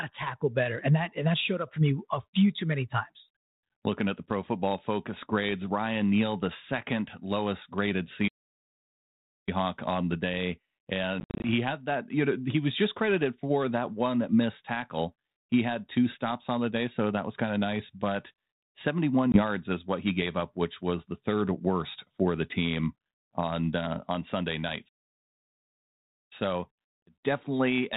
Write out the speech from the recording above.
to tackle better, and that and that showed up for me a few too many times. Looking at the Pro Football Focus grades, Ryan Neal, the second lowest graded Seahawk on the day. And he had that, you know, he was just credited for that one missed tackle. He had two stops on the day, so that was kind of nice. But 71 yards is what he gave up, which was the third worst for the team on uh, on Sunday night. So definitely